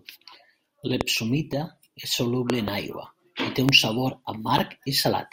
L'epsomita és soluble en aigua i té un sabor amarg i salat.